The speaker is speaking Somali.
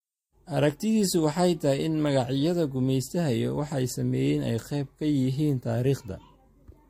aragtidiisu waxay tahay in magacyada gumaystaha iyo waxay sameeyeen ay qayb ka yihiin taariikhda.